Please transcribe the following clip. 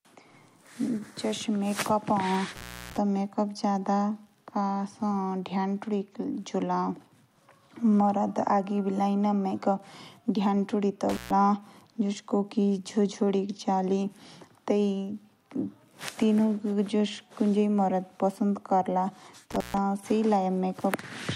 शॉर्ट मुज बदु। जश कुन्जे प्रश्न होंदे आंसर हामे